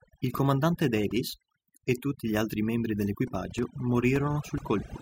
Il comandante Davis e tutti gli altri membri dell'equipaggio morirono sul colpo.